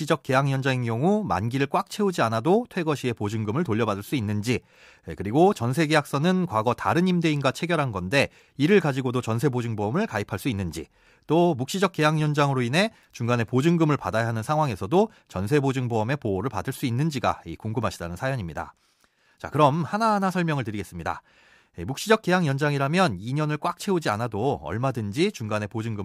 계약 연장인 경우 만기를 꽉 채우지 않아도 퇴거 시에 보증금을 돌려받을 수 있는지 예, 그리고 전세 계약서는 과거 다른 임대인과 체결한 건데 이를 가지고도 전세 보증보험을 가입할 수 있는지 또 묵시적 계약 연장으로 인해 중간에 보증금을 받아야 하는 상황에서도 전세 보증보험의 보호를 받을 수 있는지가 궁금하시다는 사연입니다. 자, 그럼 하나하나 설명을 드리겠습니다. 예, 묵시적 계약 연장이라면 2년을 꽉 채우지 않아도 얼마든지 중간에 보증금을